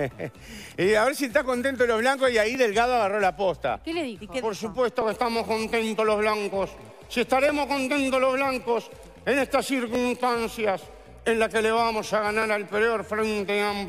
y a ver si está contento los blancos y ahí Delgado agarró la posta. ¿Qué le dijo? Por supuesto que estamos contentos los blancos. Si estaremos contentos los blancos en estas circunstancias en la que le vamos a ganar al peor Frente Amplio